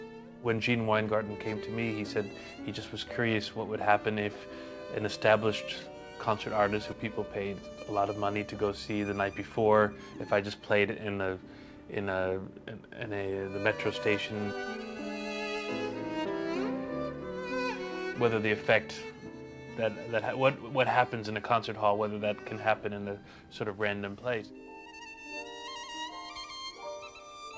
When Gene Weingarten came to me, he said he just was curious what would happen if an established concert artists who people paid a lot of money to go see the night before if I just played in a in a in a the metro station. Whether the effect that that what what happens in a concert hall, whether that can happen in a sort of random place.